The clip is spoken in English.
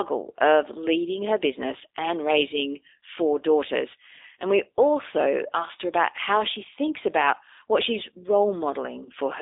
juggle of leading her business and raising four daughters. And we also asked her about how she thinks about what she's role modeling for her